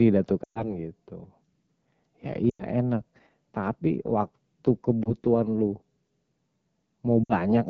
dah tuh ya iya enak tapi waktu kebutuhan lo mau banyak